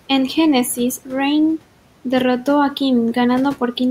En "Genesis", Rayne derrotó a Kim, ganando por quinta